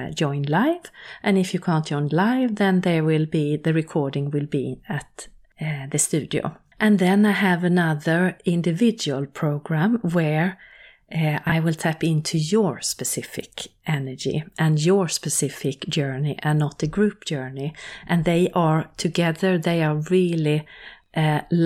join live. And if you can't join live, then there will be the recording will be at uh, the studio. And then I have another individual program where I will tap into your specific energy and your specific journey and not the group journey. And they are together, they are really a